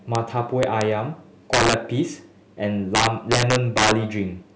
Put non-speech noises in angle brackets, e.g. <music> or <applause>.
Murtabak Ayam kue lupis and <unintelligible> Lemon Barley Drink